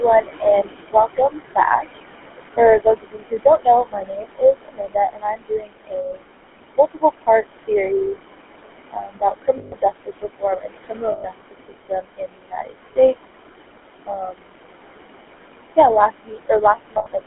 everyone, and welcome back. For those of you who don't know, my name is Amanda, and I'm doing a multiple part series um, about criminal justice reform and the criminal justice system in the United States. Um, yeah, last week or last month, I